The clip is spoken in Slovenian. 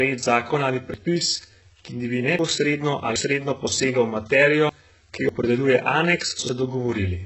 sprejet zakon ali predpis, ki bi neposredno ali posredno posegal v materijo, ki opredeljuje aneks, so se dogovorili.